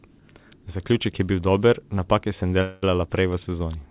Zaključek je bil dober, napake sem delala prej v sezoni.